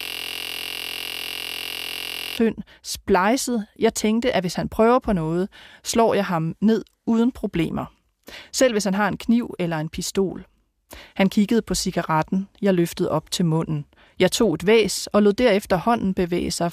tynd, splejset. Jeg tænkte, at hvis han prøver på noget, slår jeg ham ned uden problemer. Selv hvis han har en kniv eller en pistol. Han kiggede på cigaretten, jeg løftede op til munden. Jeg tog et væs og lod derefter hånden bevæge sig